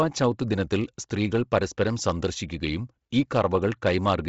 ചൗത്ത് ദിനത്തിൽ സ്ത്രീകൾ പരസ്പരം സന്ദർശിക്കുകയും ഈ കർവകൾ കൈമാറുകയും